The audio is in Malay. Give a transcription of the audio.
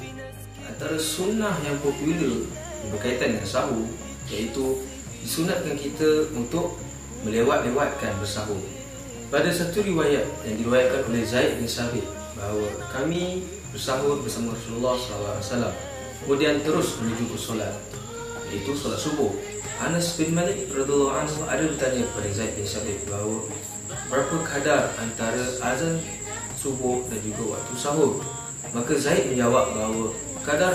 antara sunnah yang popular berkaitan dengan sahur iaitu disunatkan kita untuk melewat-lewatkan bersahur pada satu riwayat yang diriwayatkan oleh Zaid bin Sabit bahawa kami bersahur bersama Rasulullah SAW kemudian terus menuju ke solat iaitu solat subuh Anas bin Malik radhiyallahu anhu ada bertanya kepada Zaid bin Sabit bahawa berapa kadar antara azan subuh dan juga waktu sahur maka Zaid menjawab bahawa kadar